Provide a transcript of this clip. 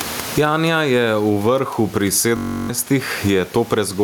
Janja je v vrhu pri sedemnajstih, je to prezgodaj?